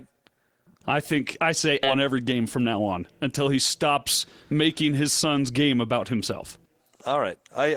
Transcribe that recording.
I think I say one every game from now on until he stops making his son's game about himself. All right. I,